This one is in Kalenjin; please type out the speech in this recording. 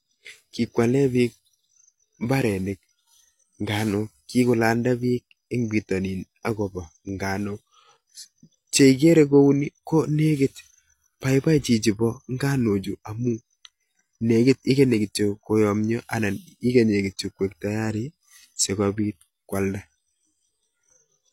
bik imbaret nganok kikolanda bik en bitanin akobo nganuk cheakere kounin ko nekit baibai kabisa chichiton ba nganuk Chu amun nekit kityo koyamia anan ikanye kityo koiktayari sikobit kwalda